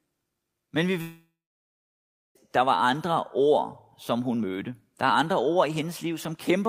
Men vi der var andre ord, som hun mødte. Der er andre ord i hendes liv, som kæmper